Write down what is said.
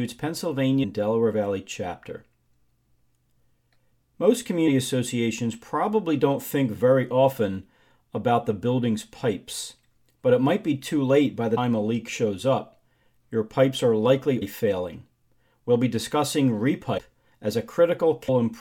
Pennsylvania and Delaware Valley chapter. Most community associations probably don't think very often about the building's pipes, but it might be too late by the time a leak shows up your pipes are likely failing. We'll be discussing repipe as a critical capital